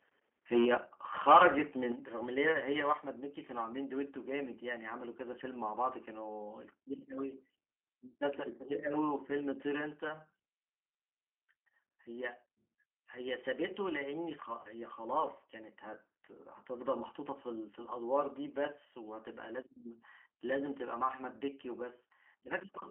هي خرجت من رغم ان هي هي واحمد مكي كانوا عاملين دويتو جامد يعني عملوا كذا فيلم مع بعض كانوا كتير قوي مسلسل كتير قوي وفيلم طير انت هي هي سابته لان خ... هي خلاص كانت هت... هتفضل محطوطه في ال... في الادوار دي بس وهتبقى لازم لازم تبقى مع احمد بكي وبس لكن